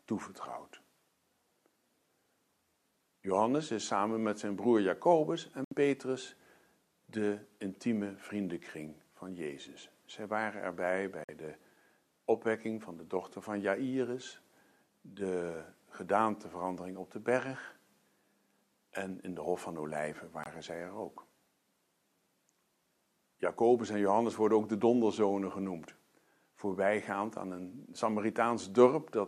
toevertrouwd. Johannes is samen met zijn broer Jacobus en Petrus de intieme vriendenkring van Jezus. Zij waren erbij bij de opwekking van de dochter van Jairus, de gedaanteverandering op de berg en in de Hof van Olijven waren zij er ook. Jacobus en Johannes worden ook de donderzonen genoemd, voorbijgaand aan een Samaritaans dorp dat